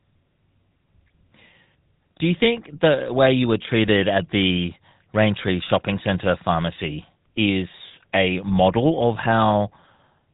Do you think the way you were treated at the Raintree Shopping Centre pharmacy is a model of how